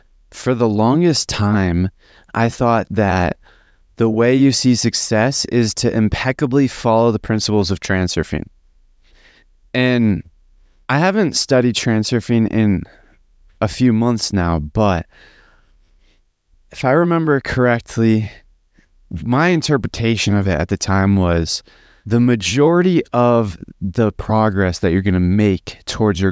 for the longest time, I thought that the way you see success is to impeccably follow the principles of transurfing. And I haven't studied transurfing in a few months now, but if I remember correctly, my interpretation of it at the time was the majority of the progress that you're going to make towards your